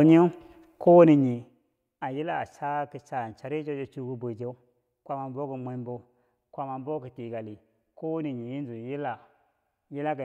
nyeu kowane nii cha ki chachari cho wo chou na wonye kwaama bau ki mwebau kwaama a yila cha kicha chari kowanne nii yanzu yila, yila ken